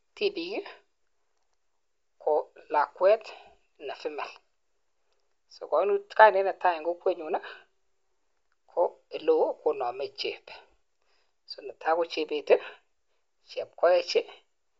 Tibik ii ko lakwet ne female. Kainet ne tai en kokwenyun ii ko ele oo konome chep. Netai ko: Chebet, Chepkoech,